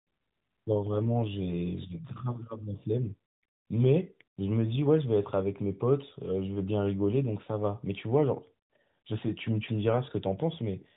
Genre, vraiment, j'ai j'ai grave, grave la flemme. Mais je me dis, ouais, je vais être avec mes potes, euh, je vais bien rigoler, donc ça va. Mais tu vois, genre, je sais, tu, me- tu me diras ce que t'en penses, mais